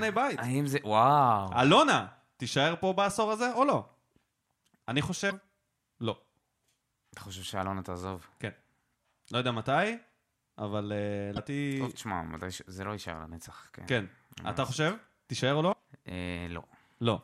בית? האם זה... וואו. אלונה, תישאר פה בעשור הזה או לא? אני חושב, לא. אתה חושב שאלונה תעזוב? כן. לא יודע מתי, אבל uh, לדעתי... טוב, תשמע, זה לא יישאר לנצח, כן. כן. אתה חושב? תישאר או לא? אה, לא. לא.